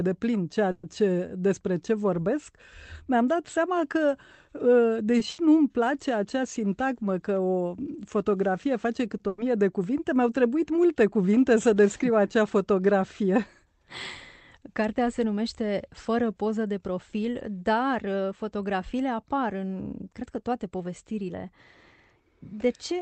deplin ceea ce, despre ce vorbesc, mi-am dat seama că, uh, deși nu îmi place acea sintagmă că o fotografie face cât o mie de cuvinte, mi-au trebuit multe cuvinte să descriu acea fotografie. Cartea se numește Fără poză de profil, dar uh, fotografiile apar în, cred că, toate povestirile. De ce